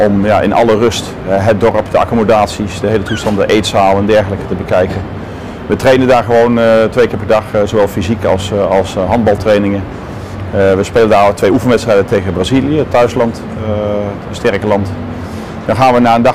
om ja, in alle rust het dorp, de accommodaties, de hele toestand, de eetzaal en dergelijke te bekijken. We trainen daar gewoon twee keer per dag, zowel fysiek als, als handbaltrainingen. we spelen daar twee oefenwedstrijden tegen Brazilië, thuisland, een sterke land. Dan gaan we na een dag